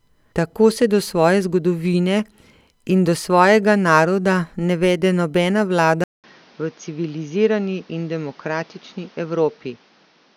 Tako se do svoje zgodovine in do svojega naroda ne vede nobena vlada v civilizirani in demokratični Evropi.